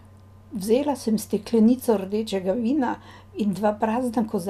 Vzela sem steklenico rdečega vina in dva prazna